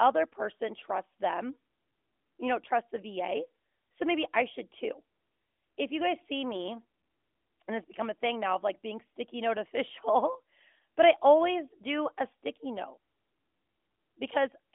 other person trusts them, you know, trusts the VA. So maybe I should too. If you guys see me, and it's become a thing now of like being sticky note official, but I always do a sticky note because